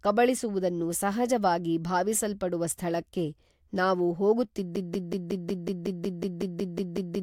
ಕಬಳಿಸುವುದನ್ನು ಸಹಜವಾಗಿ ಭಾವಿಸಲ್ಪಡುವ ಸ್ಥಳಕ್ಕೆ ನಾವು ಹೋಗುತ್ತಿದ್ದೇವೇಪ್ಪಾ